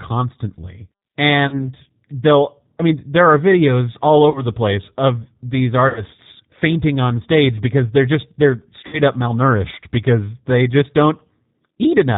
constantly, and they'll I mean, there are videos all over the place of these artists fainting on stage because they're just they're straight up malnourished because they just don't eat